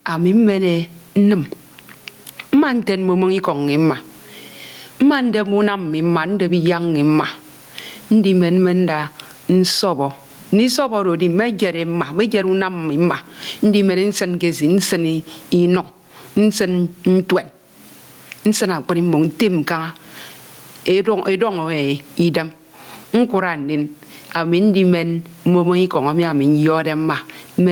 ami mmen e nnim. Mma nted mmoñ mmoñ ikọñ mmi mma, mma ndep unam mmi mma, ndep iyak mmi mma. Ndimen mmen nda nsọbọ, ndisọbọ oro edi, mmeyed e mma, mmeyed unam mmi mma ndimen e nsin ke esi, nsin iduñ, nsin ntuen, nsin akpri mmoñ ntem kaña edọñọ e idem, ñkura ndin ami ndimen mmoñ mmoñ ikọñ emi ami nyọkde mma mmen